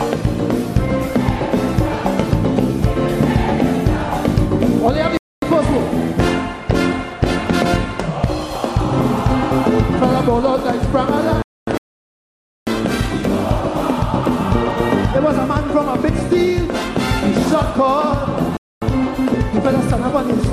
Lord, brother. There was a man from a big steel, he shot call. The fella son of a new